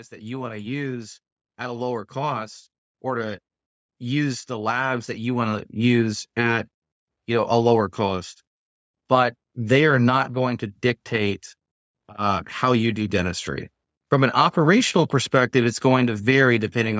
that you want to use at a lower cost or to use the labs that you want to use at, you know, a lower cost. But they are not going to dictate uh, how you do dentistry. From an operational perspective, it's going to vary depending